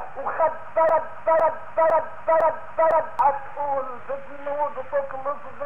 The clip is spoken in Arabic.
وخبيت ورجعت قول بجنود طفل